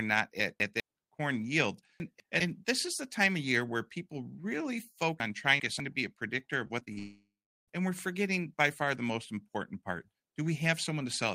not at that corn yield and and this is the time of year where people really focus on trying to be a predictor of what the yield and we're forgetting by far the most important part do we have someone to sell